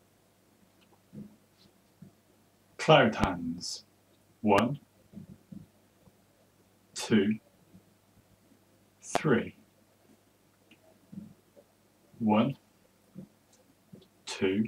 Cloud hands. One, two, three one, two,